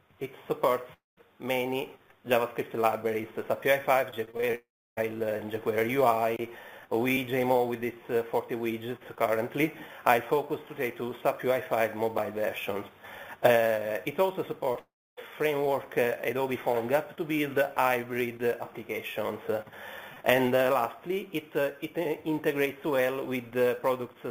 it supports many JavaScript libraries SAP UI5, jQuery Mobile, and jQuery UI, Wijmo with its uh, 40 widgets currently. I focus today to SAP UI5 mobile versions. Uh, it also supports framework uh, Adobe PhoneGap to build hybrid applications. And uh, lastly, it, uh, it uh, integrates well with the products